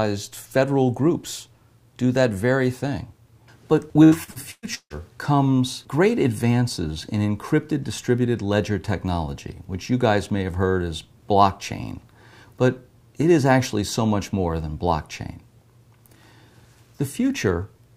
federal groups do that very thing. But with the future comes great advances in encrypted distributed ledger technology, which you guys may have heard as blockchain. But it is actually so much more than blockchain. The future